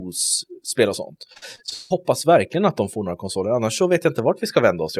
hos spel och sånt. Så jag hoppas verkligen att de får några konsoler, annars så vet jag inte vart vi ska vända oss